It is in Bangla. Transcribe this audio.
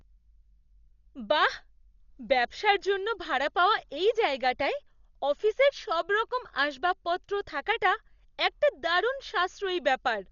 বাহ্! ব্যবসার জন্য ভাড়া পাওয়া এই জায়গাটায় অফিসের সবরকম আসবাবপত্র থাকাটা একটা দারুণ সাশ্রয়ী ব্যাপার!